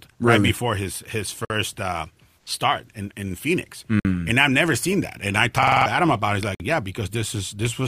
really? right before his his first uh, start in, in Phoenix. Mm. And I've never seen that. And I talked Adam about it. He's like, yeah, because this is this